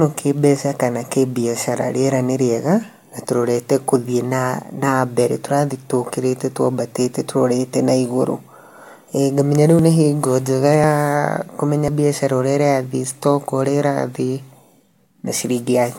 kĩmbeca kana kĩ mbiacara rĩra nĩ rĩega nantũrorete kũthiĩ na na mbere, tũrathi tũkĩrĩte twambatĩte tũrorete na igũrũ. Ĩĩ ngamenya rĩu nĩ hingo njega ya kũmenya mbiacara ũrĩa ĩrathiĩ, citoko ũrĩa ĩrathiĩ na ciringi ya